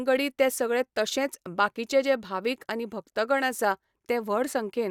ते सगळे तशेंच बाकीचे जे भावीक आनी भक्तगण आसा ते व्हड संख्येन